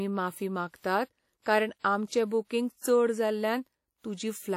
माफी मागतात कारण आमचें बूकींग चड जाल्ल्यान तुजी फ्लायट